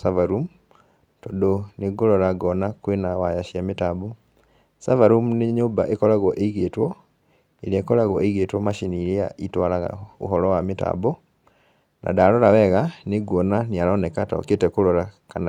server room tondũ nĩngũrora ngona kwĩna waya cia mĩtambo. Server room nĩ nyũmba ĩkoragwo ĩigĩtwo ĩrĩa ĩkoragwo ĩigĩtwo macini iria itwaraga ũhoro wa mĩtambo na ndarora wega nĩnguona nĩaroneka ta okĩte kũrora kana